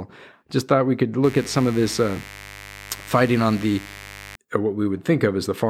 Just thought we could look at some of this uh, fighting on the what we would think of as the far